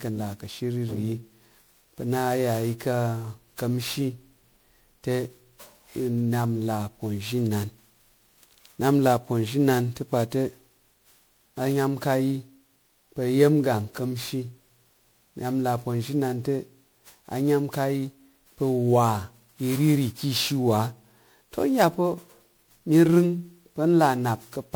ka̱ là kashe iriri yi pa̱ na yayi ka̱ nka̱mshi te nnaplà aponzhinan nnap là aponzhinan ta pate, a nyan ko ayi pa̱ iya̱m iga ka̱mshi na pa̱ uponzhinan te anyam ko yi pa̱ uwa irirì ka̱ ishi wo, te ya pa̱ mi rəng pa̱ i la nnap ka̱